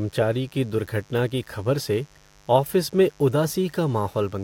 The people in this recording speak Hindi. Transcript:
कर्मचारी की दुर्घटना की खबर से ऑफ़िस में उदासी का माहौल बन